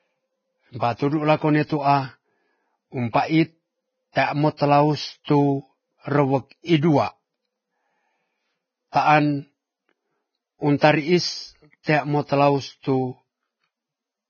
batudu lakone tu a umpa it tamo talaus tu rewek i dua taan untari is te mo tea mo talaus tu